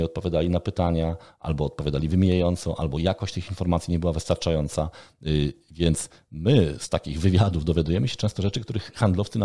odpowiadali na pytania, albo odpowiadali wymijająco, albo jakość tych informacji nie była wystarczająca. Y, więc my z takich wywiadów dowiadujemy się często rzeczy, których handlowcy